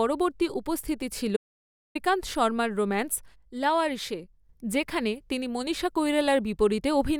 পরবর্তী উপস্থিতি ছিল শ্রীকান্ত শর্মার রোম্যান্স 'লাওয়ারিসে', যেখানে তিনি মনীষা কৈরালার বিপরীতে অভিনয়